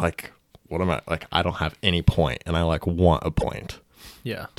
like what am I like I don't have any point, and I like want a point. Yeah,